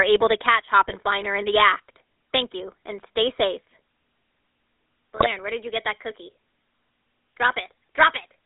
able to catch Hoppenfliner in the act. Thank you, and stay safe. Balern, where did you get that cookie? Drop it. Drop it.